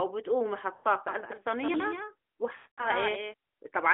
وبتقومي حطاها في قلب الصينية وحطاها ايه طبعا